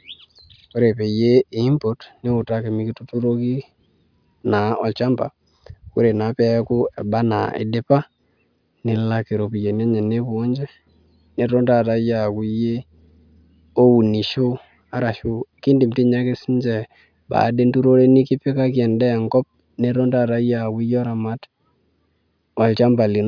ore peyie impot niutaki mikituturoki naa olchamba ore naa pee eeku eba enaa idipa nilak iropiyiani enye nepuo ninche nitum taata iyie aaku iyie ounisho arashu kiindim toi ninye ake siinche baada enturore nikipikaki endaa enkop niton taata iyie aaku iyie oramat olchamba lino